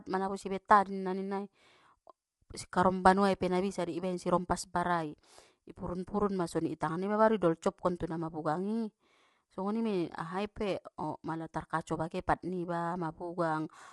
manabusi betadin na ninna i sikarombanua i pe nabisa dei i baen i sirompas parai i purun-purun ma soni itangan niba baru i dolcopkon tu na mabugang i songoni mei ahai pe o mala tarkaco bage pat niba mabugang